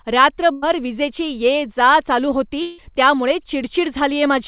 रात्रभर वीजेची ये जा चालू होती त्यामुळे चिडचिड झालीये